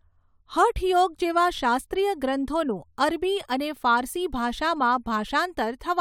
હઠયોગ જેવા શાસ્ત્રીય ગ્રંથોનું અરબી અને ફારસી ભાષામાં ભાષાંતર થવા